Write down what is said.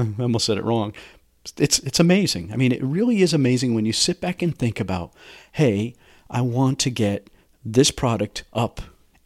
I almost said it wrong it's it's amazing. I mean, it really is amazing when you sit back and think about, hey, I want to get this product up